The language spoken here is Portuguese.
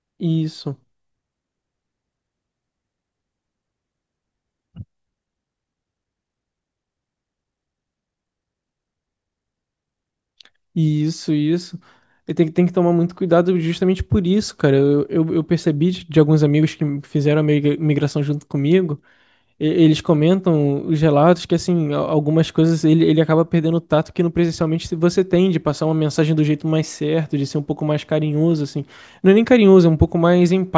Isso. Isso, isso. E tem, que- tem que tomar muito cuidado justamente por isso, cara. Eu, eu, eu percebi de, de alguns amigos que fizeram a migra- migração junto comigo, e- eles comentam os relatos que, assim, a- algumas coisas ele, ele acaba perdendo o tato que no presencialmente se você tem, de passar uma mensagem do jeito mais certo, de ser um pouco mais carinhoso, assim. Não é nem carinhoso, é um pouco mais